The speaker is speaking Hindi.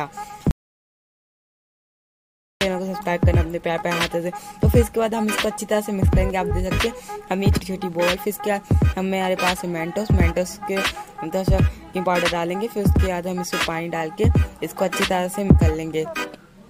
चैनल को सब्सक्राइब करना अपने प्यार प्यार हाथों से तो फिर इसके बाद हम इसको अच्छी तरह से मिक्स करेंगे आप देख सकते हैं हम ये छोटी छोटी बॉल फिर इसके बाद हम हमारे पास है मैंटोस मैंटोस के दस मतलब पाउडर डालेंगे फिर उसके बाद हम इसमें पानी डाल के इसको अच्छी तरह से कर लेंगे देख